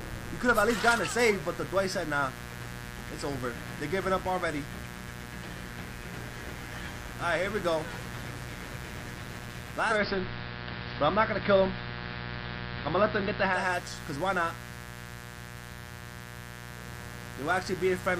You could have at least gotten a save, but the Dwight said, nah. It's over. They're giving up already. Alright, here we go. Last person. But I'm not going to kill him. I'm going to let them get the hats, because why not? They were actually being friendly.